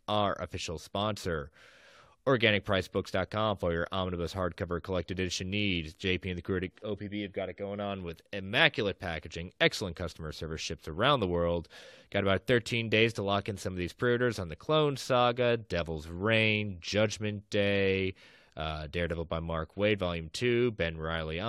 our official sponsor, OrganicPricedBooks.com, for your omnibus hardcover collected edition needs. JP and the crew at OPB have got it going on with immaculate packaging, excellent customer service, ships around the world. Got about 13 days to lock in some of these pre-orders on the Clone Saga, Devil's Reign, Judgment Day uh, Daredevil by Mark Waid, Volume 2, Ben Reilly